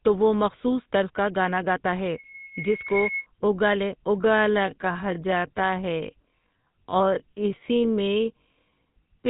تو وہ مخصوص طرز کا گانا گاتا ہے جس کو اوگالِہ اَۆڱاٗلِہ کہا جاتا ہے اور اسی میں